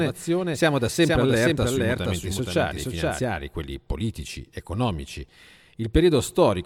nell'innovazione, siamo da sempre allerta sui mutamenti sociali, finanziari, quelli politici, economici. Il periodo storico